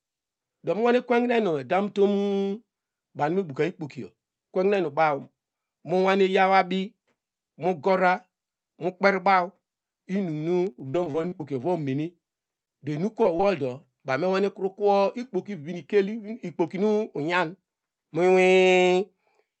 do munwane kwekne nu edam utom bam ebuka ikpokiyo ukwehne mubaw munwane yaw abi gora mukperbaw inin ni ivon ikpokiyo uvon nu umene do enukwe owoldo baw mekru wane kwo ikpoki vivi nuikel ikpoki nu unyan mi imi